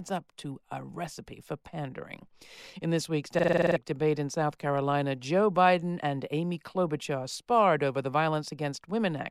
up to a recipe for pandering. In this week's Democratic debate in South Carolina, Joe Biden and Amy Klobuchar sparred over the Violence Against Women